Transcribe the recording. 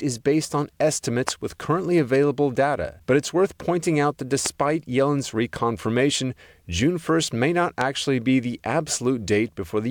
is based on estimates with currently available data, but it's worth pointing out that despite Yellen's reconfirmation, June 1st may not actually be the absolute date before the